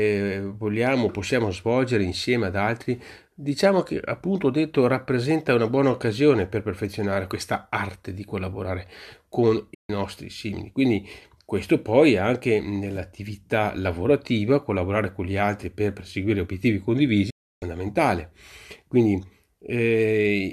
eh, vogliamo, possiamo svolgere insieme ad altri, diciamo che appunto detto rappresenta una buona occasione per perfezionare questa arte di collaborare con nostri simili. Quindi questo poi anche nell'attività lavorativa, collaborare con gli altri per perseguire obiettivi condivisi fondamentale. Quindi eh,